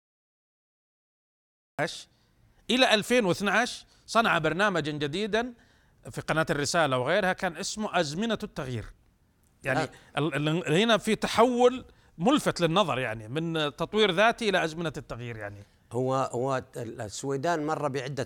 2011 الى 2012 صنع برنامجا جديدا في قناه الرساله وغيرها كان اسمه ازمنه التغيير يعني آه. هنا في تحول ملفت للنظر يعني من تطوير ذاتي الى ازمنه التغيير يعني هو هو السويدان مر بعده